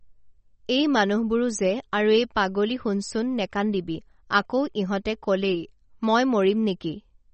এই মানুহবোৰো যে আৰু এই পাগলী শুনচোন নেকান্দিবি আকৌ ইহঁতে কলেই মই মৰিম নেকি